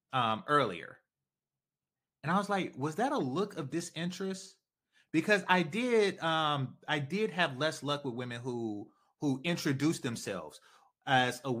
um, earlier. And I was like, was that a look of disinterest? Because I did, um, I did have less luck with women who who introduced themselves as a